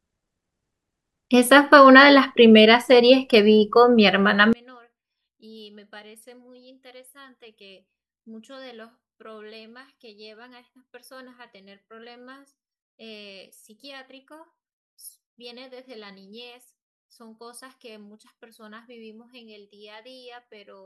Esa fue una de las primeras series que vi con mi hermana menor y me parece muy interesante que muchos de los problemas que llevan a estas personas a tener problemas eh, psiquiátricos s- viene desde la niñez. Son cosas que muchas personas vivimos en el día a día, pero